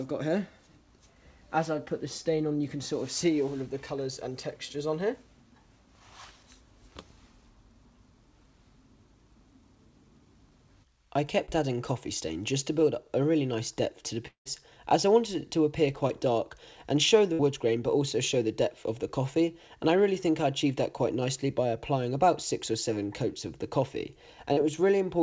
I've got here. As I put the stain on, you can sort of see all of the colours and textures on here. I kept adding coffee stain just to build a really nice depth to the piece as I wanted it to appear quite dark and show the wood grain but also show the depth of the coffee and I really think I achieved that quite nicely by applying about 6 or 7 coats of the coffee and it was really